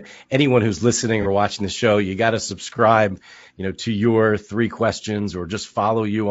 anyone who's listening or watching the show, you got to subscribe, you know, to your three questions, or just follow you